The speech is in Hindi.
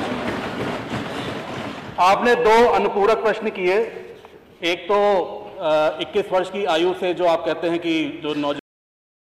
आपने दो अनुपूरक प्रश्न किए एक तो इक्कीस वर्ष की आयु से जो आप कहते हैं कि जो नौजवान